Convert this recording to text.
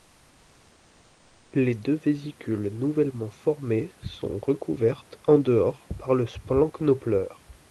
Les deux vésicules nouvellement formées sont recouvertes en dehors par le splanchnopleure.